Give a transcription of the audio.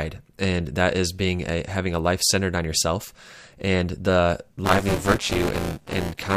and that is being a, having a life centered on yourself. And the lively virtue, and in